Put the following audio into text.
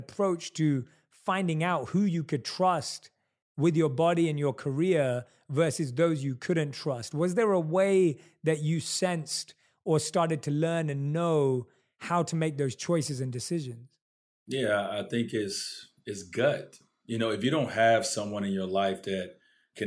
approach to finding out who you could trust with your body and your career versus those you couldn't trust? Was there a way that you sensed or started to learn and know how to make those choices and decisions? Yeah, I think it's it's gut. You know, if you don't have someone in your life that can